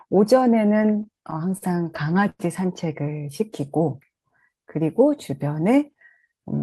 오전에는 어, 항상 강아지 산책을 시키고 그리고 주변에